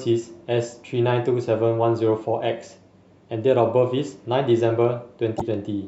is S three nine two seven one zero four X and date of birth is nine December twenty twenty